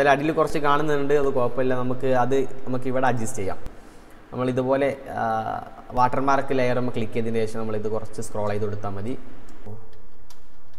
എന്തായാലും അടിയിൽ കുറച്ച് കാണുന്നുണ്ട് അത് കുഴപ്പമില്ല നമുക്ക് അത് നമുക്ക് ഇവിടെ അഡ്ജസ്റ്റ് ചെയ്യാം നമ്മൾ ഇതുപോലെ വാട്ടർമാർക്ക് ലെയർ നമ്മൾ ക്ലിക്ക് ചെയ്തതിന് ശേഷം നമ്മൾ ഇത് കുറച്ച് സ്ക്രോൾ ചെയ്ത് കൊടുത്താൽ മതി